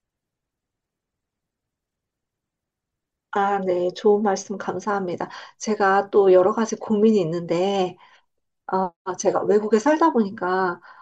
아, 네. 좋은 말씀 감사합니다. 제가 또 여러 가지 고민이 있는데, 어, 제가 외국에 살다 보니까